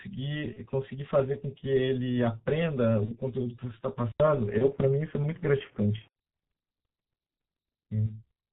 conseguir, conseguir fazer com que ele aprenda o conteúdo que você está passando. Eu, para mim, isso é muito gratificante. né?